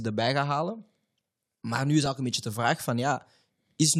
erbij gaat halen. Maar nu is ook een beetje de vraag van, ja, is